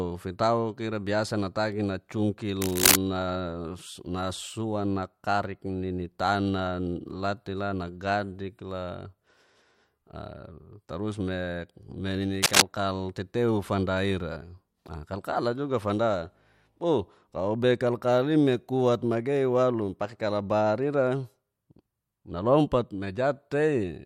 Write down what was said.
fitau ira biasa natagi nacungkil na suan karik nini tana latela nagadik la taru me nini kal kal teteu fanda ira, kal kal'a juga fanda boh kau bei kalkal'i me kuat magei waluk paki karabar ita nalompat me jat'tei